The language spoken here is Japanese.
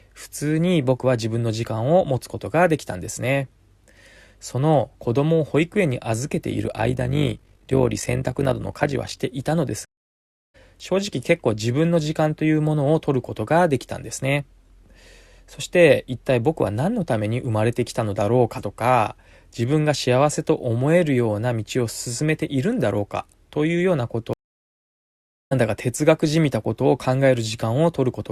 普通に僕は自分の時間を持つことができたんですねその子供を保育園に預けている間に料理洗濯などの家事はしていたのです正直結構自分の時間というものを取ることができたんですねそして一体僕は何のために生まれてきたのだろうかとか自分が幸せと思えるような道を進めているんだろうかというようなことんだか哲学じみたことを考える時間を取ること